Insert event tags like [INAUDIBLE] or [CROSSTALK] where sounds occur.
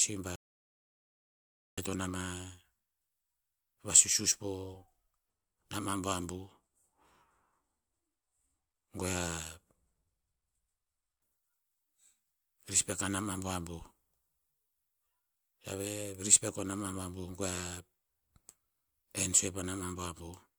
si ba. baiton ama, vasusuis po nam abuabuh. Goe a, rispek a nam abuabuh. [UNINTELLIGIBLE] rispek o nam abuabuh. Goe a en sue pa nam abuabuh.